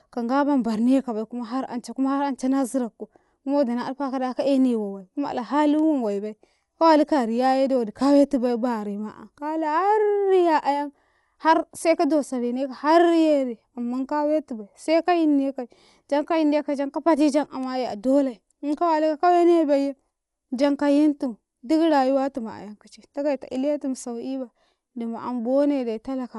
Kanga man barne kabai kuma harance, kuma har ance na zurakko kuma wodi na ɗafakada ka ene wowai kuma alhalin wowoibai ka walikka a riyaye dowodi ka wetu bai barema an kala harriya ayan har seka dosarenaka har yare amman kawetubai seka yinnekai janka yinnekai janka fati jan amaye a dole in kawalika ka wenebaiye jan ka yintu duk rayuwatum ayan kice ndagai ta iletum sau'i ba dumu an bone dai talaka